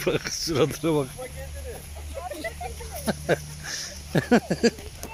bak, suratına bak.